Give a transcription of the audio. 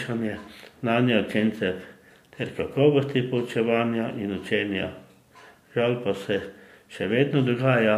izboljšanje znanja učencev ter kakovosti poučevanja in učenja, žal pa se še vedno dogaja,